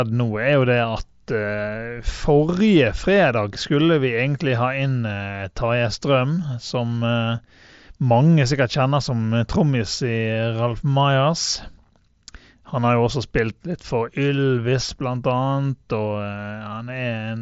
nå, er jo det at eh, forrige fredag skulle vi egentlig ha inn eh, Tarjei Strøm, som mange sikkert kjenner som eh, trommis i Ralf Majas. Han har jo også spilt litt for Ylvis, blant annet, og eh, han er en